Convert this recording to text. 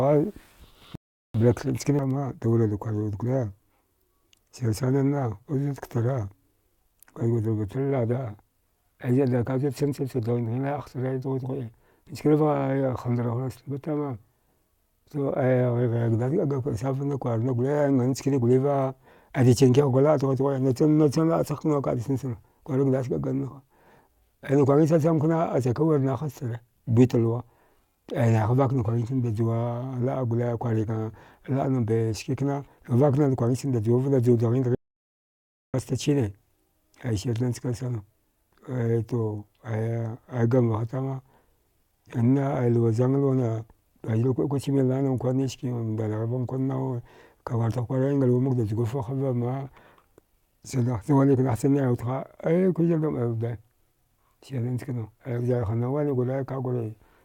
gwagha blak nchanivama daurada kwarwiwad gole sirsananna us zudktara gwadjgaft da rubuttri lada ai zəada kada chanchnachud dghin dghina hasta laəi dughude dughude nchkana vaha aya haldar hlasta mbatama to aya ghighe gdass ga əaga nasan vana kwarna gole aya ngan chkini goliva dachin kihagwar laə dughude dughude nachin laəchagh kna kada chanchana kwara gdass da əagannaha aya nakuəaghi chacham kna achaka wirna haztara bitalwa ai naiha vakna kuəagicanda juaa a laəa gole, kwarika kwarika laəmbai skikna avakna kwagichanda juwava dajuwa dghiune kaəsta chine aya sirna chansana aya to aya gamvaha tama na ay luwa thag luwana yanzu kwaəil kuəach milnanankwa niski ndalaghi vgha nkwa nawawe kda kwarchagh kwakwara inga luwa makda jugufva havama chawainik nahcha nayawudha eh kwizil dam alaude sirn njkana ai vjarhana waini guru kagure.